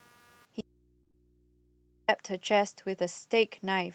he stabbed her chest with a steak knife